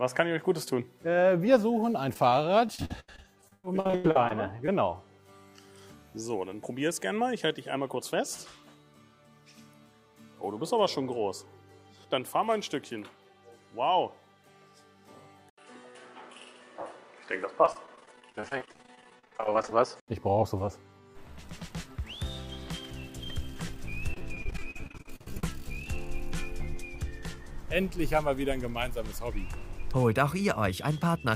Was kann ich euch Gutes tun? Äh, wir suchen ein Fahrrad für meine Kleine. Genau. So, dann probier es gerne mal. Ich halte dich einmal kurz fest. Oh, du bist aber schon groß. Dann fahr mal ein Stückchen. Wow. Ich denke, das passt. Perfekt. Aber weißt du was? Ich brauche auch sowas. Endlich haben wir wieder ein gemeinsames Hobby holt auch ihr euch ein Partnerset.